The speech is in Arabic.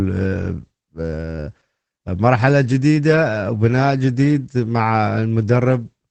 آه، آه، مرحلة جديدة وبناء آه، جديد مع المدرب